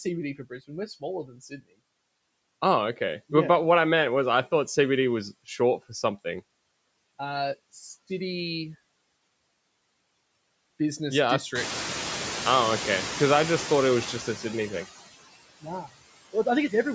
CBD for Brisbane. We're smaller than Sydney. Oh, okay. Yeah. But, but what I meant was I thought CBD was short for something. Uh, city business yeah, district. I... Oh, okay. Because I just thought it was just a Sydney thing. Nah. Well, I think it's everywhere.